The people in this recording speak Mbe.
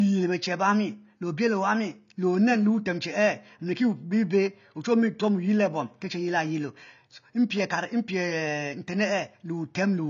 le bechi abami le obie owami le onenu a wuten che e miki wupie bibe ochuwue owi tuo wuyilebom ke ache yila yilo e pie nte e e le wutem